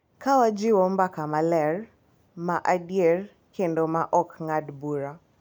Ka wajiwo mbaka maler, ma adier kendo ma ok ng’ad bura,